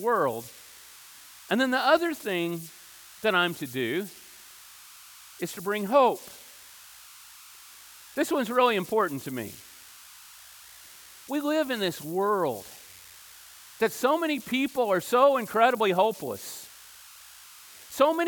world. And then the other thing that I'm to do is to bring hope. This one's really important to me. We live in this world that so many people are so incredibly hopeless. So many